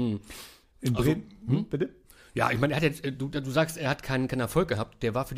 Mhm. In also, Bremen, also, hm? bitte? Ja, ich meine, er hat jetzt, äh, du, du sagst, er hat keinen, keinen Erfolg gehabt. Der war für